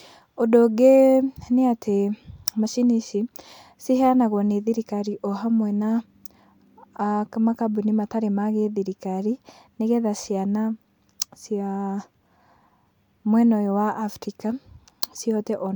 ũndũ ũngĩ nĩatĩ macini ici ciheyanagwo nĩ thirikari o ũndũ ũmwe na makambuni matarĩ ma thirikari, nĩgetha ciana cia mwena ũyũ wa Afrika, cihote